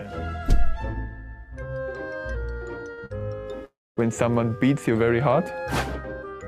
When someone beats you very hard?